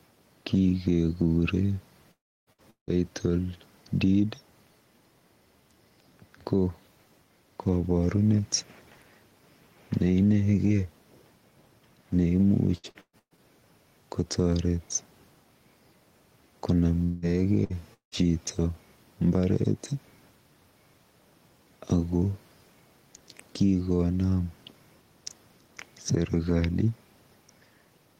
kikekuure Title Deed ko koborunet neinekei neimuch kotoret konamdaegei chito mbaret ako kikonaam serikali